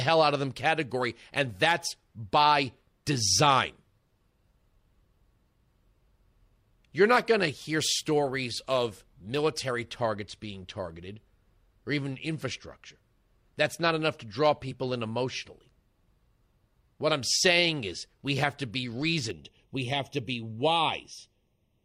hell out of them category. And that's by design. You're not going to hear stories of military targets being targeted or even infrastructure. That's not enough to draw people in emotionally. What I'm saying is we have to be reasoned, we have to be wise,